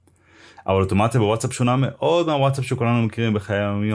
אבל אוטומציה בוואטסאפ שונה מאוד מהוואטסאפ שכולנו מכירים בחיי היום-יום,